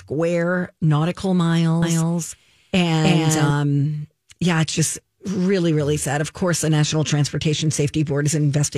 square nautical miles. And um, yeah, it's just really, really sad. Of course, the National Transportation Safety Board is investigating